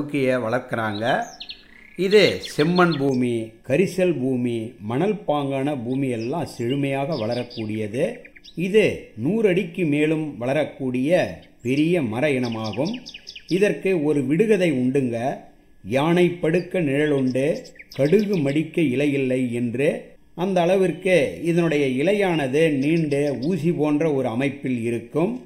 சவுக்கையை வளர்க்குறாங்க இது செம்மண் பூமி கரிசல் பூமி மணல் பாங்கான பூமியெல்லாம் செழுமையாக வளரக்கூடியது இது நூறடிக்கு மேலும் வளரக்கூடிய பெரிய மர இனமாகும் இதற்கு ஒரு விடுகதை உண்டுங்க யானை படுக்க நிழலுண்டு கடுகு மடிக்க இலையில்லை என்று அந்த அளவிற்கு இதனுடைய இலையானது நீண்ட ஊசி போன்ற ஒரு அமைப்பில் இருக்கும்